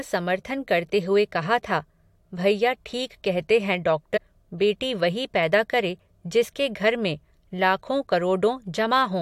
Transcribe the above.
समर्थन करते हुए कहा था, भैया, ठीक कहते हैं डॉक्टर, बेटी वही पैदा करे, जिसके घर में, लाखों करोडों जमा हों